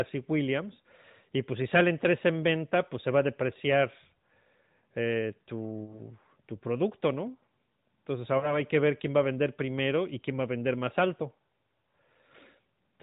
Haas Williams. Y pues si salen tres en venta, pues se va a depreciar eh, tu, producto, ¿no? Entonces ahora hay que ver quién va a vender primero y quién va a vender más alto.